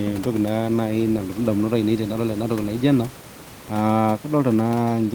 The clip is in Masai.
nalotu edamunot ainei tenadol entoki naijio ena kadolita